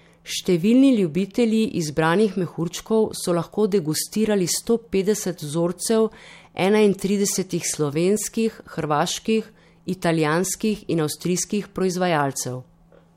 Številni ljubitelji izbranih mehurčkov so lahko degustirali sto petdeset vzorcev enaintridesetih slovenskih, hrvaških, italijanskih in avstrijskih proizvajalcev.